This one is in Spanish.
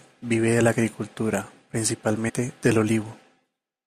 vive de la agricultura, principalmente del olivo.